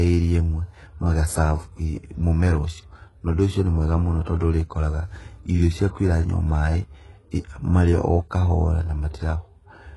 area imwe maga serve mũmera ũcio. Na ũndũ ũcio nĩ mwega mũno, tondũ ũrĩkoraga irio ciaku iranyua maĩ, marĩa o kahora na matirahũa,